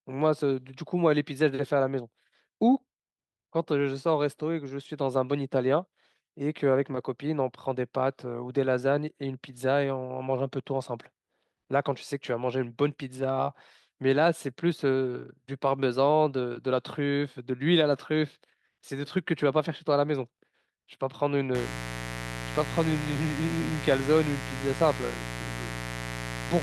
Moi, ce- du coup, moi, les pizzas, je les fais à la maison. Ou quand euh, je sors au resto et que je suis dans un bon italien et qu'avec ma copine, on prend des pâtes euh, ou des lasagnes et une pizza et on, on mange un peu tout ensemble. Là, quand tu sais que tu vas manger une bonne pizza, mais là, c'est plus euh, du parmesan, de, de la truffe, de l'huile à la truffe. C'est des trucs que tu vas pas faire chez toi à la maison. Je vais pas prendre une, je vais pas prendre une, une, une calzone ou une pizza simple. Euh, Pour moi de